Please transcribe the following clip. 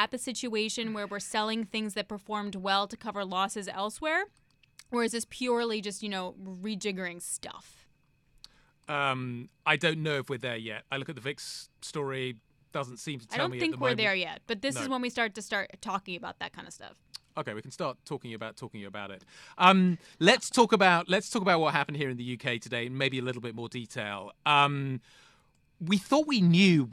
at the situation where we're selling things that performed well to cover losses elsewhere? or is this purely just you know rejiggering stuff? Um, I don't know if we're there yet. I look at the Vix story; doesn't seem to tell me. I don't me think the we're moment. there yet, but this no. is when we start to start talking about that kind of stuff. Okay, we can start talking about talking about it. Um, let's talk about let's talk about what happened here in the UK today, in maybe a little bit more detail. Um, we thought we knew